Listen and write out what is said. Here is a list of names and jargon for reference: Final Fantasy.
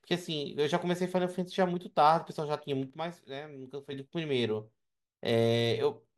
Porque, assim, eu já comecei Final Fantasy já muito tarde, o pessoal já tinha muito mais, né? Nunca foi do primeiro. É, eu,